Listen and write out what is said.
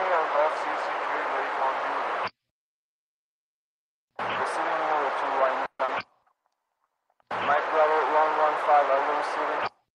of FCCK Lake on duty. Receiving you at 2, line 9. Mike Bravo 115, are you receiving?